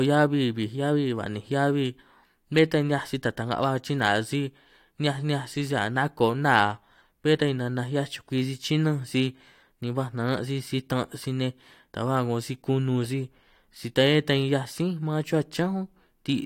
huij heabi, hua'ninj heabi, bé ta 'hiaj sij taj ta'nga ba china sij ni'hiaj ni'hiaj sij sisi ka' nako nna, bé ta ni nanaj 'hiaj chukwi sij chinanj sij ni baj naran' sij sitan' sij nej ta ba 'ngo si kunun sij, si ta bé ta 'hiaj sí man chuhua chiñán únj ri